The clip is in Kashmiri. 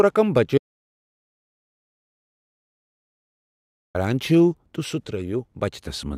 رقم بچٲیِو كران چھِوٕ تہٕ سہُ ترٛٲوِو بچتس منٛز۔